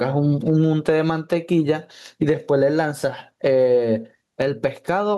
un, un unte de mantequilla y después le lanzas eh, el pescado